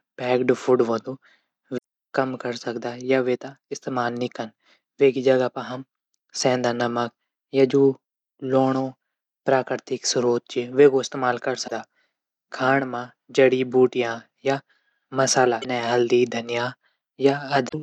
Fat food होंदू कम कै सकदा। य वेथे इस्तेमाल नी कन। वेकी जगह हम सेंधा नमक जू लूणो प्राकृतिक श्रोत च उ इस्तेमाल कौर सकदा। खाण मा जडी बूटीयां जनई मसाला हल्दी धनिया या कू